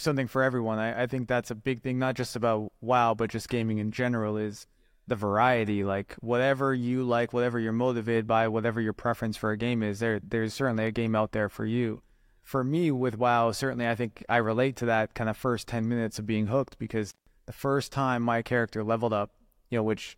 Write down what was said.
something for everyone. I, I think that's a big thing, not just about WoW, but just gaming in general, is the variety like whatever you like whatever you're motivated by whatever your preference for a game is there there's certainly a game out there for you for me with wow certainly i think i relate to that kind of first 10 minutes of being hooked because the first time my character leveled up you know which